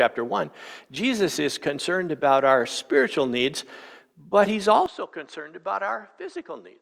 chapter 1. Jesus is concerned about our spiritual needs, but he's also concerned about our physical needs.